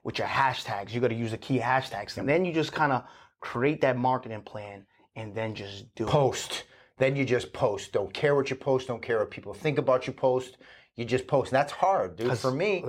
with your hashtags. You got to use the key hashtags, and then you just kind of create that marketing plan, and then just do post. It. Then you just post. Don't care what you post. Don't care what people think about your post. You just post. And that's hard, dude. For me,